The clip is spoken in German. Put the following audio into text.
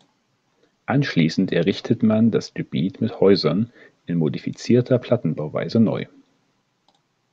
Anschließend errichtet man das Gebiet mit Häusern in modifizierter Plattenbauweise neu.